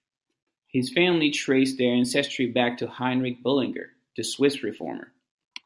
His family traced their ancestry back to Heinrich Bullinger, the Swiss Reformer.